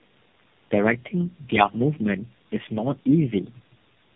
directing their movement is not easy